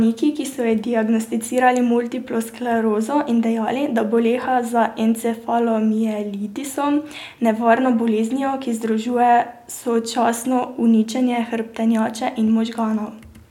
Zdravniki so ji diagnosticirali multiplo sklerozo in dejali, da boleha za encefalomielitisom, nevarno boleznijo, ki združuje sočasno uničenje hrbtenjače in možganov.